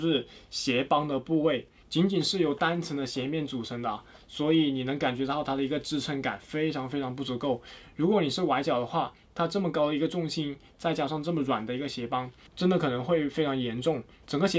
是鞋帮的部位。仅仅是由单层的鞋面组成的，所以你能感觉到它的一个支撑感非常非常不足够。如果你是崴脚的话，它这么高的一个重心，再加上这么软的一个鞋帮，真的可能会非常严重。整个鞋